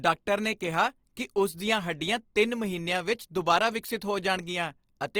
doctor ਨੇ ਕਿਹਾ ਕੀ ਉਸ ਦੀਆਂ ਹੱਡੀਆਂ ਤਿੰਨ ਮਹੀਨਿਆਂ ਵਿੱਚ ਦੁਬਾਰਾ ਵਿਕਸਿਤ ਹੋ ਜਾਣਗੀਆਂ ਅਤੇ